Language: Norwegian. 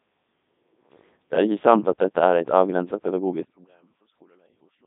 Det er ikkje sant at dette er eit avgrensa pedagogisk problem for skolelei